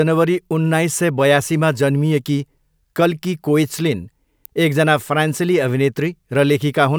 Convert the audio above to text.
जनवरी उन्नाइस सय बयासीमा जन्मिएकी कल्की कोएच्लिन एकजना फ्रान्सेली अभिनेत्री र लेखिका